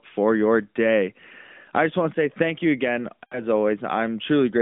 for your day. I just want to say thank you again, as always. I'm truly